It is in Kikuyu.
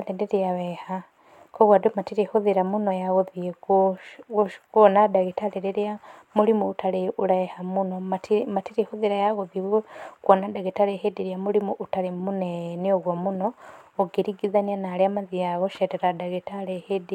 rĩrĩa weha. Koguo andũ matirĩ hũthĩra mũno ya gũthiĩ kuona ndagĩtarĩ ĩrĩa mũrimũ ũtarĩ ũreha mũno. Matirĩ hũthĩra ya gũthiĩ kuona ndagĩtarĩ hĩndĩ ĩrĩa mũrimũ ũtarĩ mũnene ũguo mũno, ũkĩringithania na arĩa mathiyaga gũcerera ndagĩtarĩ hĩndĩ